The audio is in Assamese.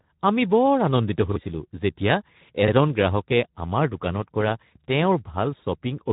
আমি বৰ আনন্দিত হৈছিলো যেতিয়া এজন গ্ৰাহকে আমাৰ দোকানত কৰা তেওঁৰ ভাল শ্বপিং